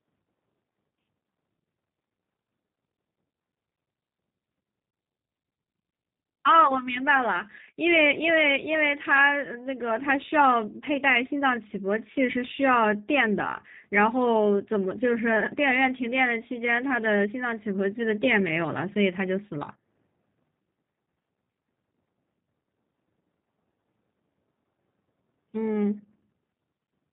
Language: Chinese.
哦，我明白了，因为因为因为他呃那个他需要佩戴心脏起搏器是需要电的，然后怎么就是 电影院停电的期间，他的心脏起搏器的电没有了，所以他就死了。嗯